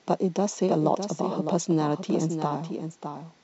but it does say a lot about her personality and style